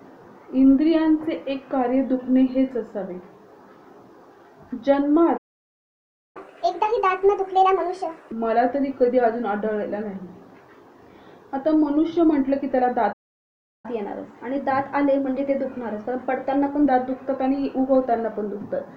इंद्रियांचे एक कार्य दुखणे हेच असावे जन्मात एकदाही दात न दुखलेला मनुष्य मला तरी कधी अजून आढळलेला नाही आता मनुष्य म्हटलं की त्याला दात येणारच आणि दात आले म्हणजे ते दुखणारच कारण पडताना पण दात दुखतात आणि उगवताना पण दुखतात